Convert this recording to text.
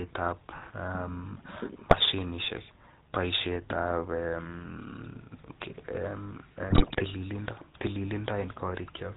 ab mashinisiek boisiet ab tililindo en korikyok